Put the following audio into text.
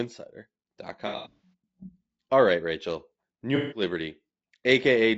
winsidr.com. All right, Rachel. New Liberty, aka